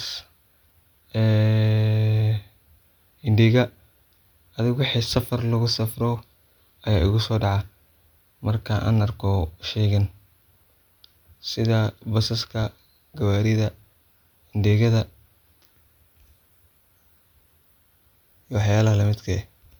ee indega, adhi wixi safar lagusafro aya igusodaco marka an arko sheygan sidha basaska, gawarida indegadha iyo waxyabaha lamidka eh .